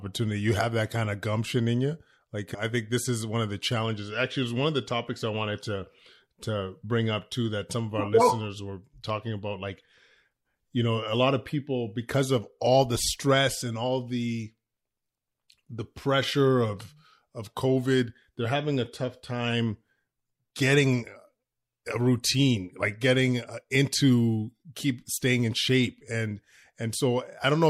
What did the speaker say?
opportunity. You have that kind of gumption in you. Like I think this is one of the challenges. Actually, it was one of the topics I wanted to to bring up too that some of our listeners were talking about. Like, you know, a lot of people because of all the stress and all the the pressure of of COVID, they're having a tough time getting a routine, like getting uh, into keep staying in shape and and so I don't know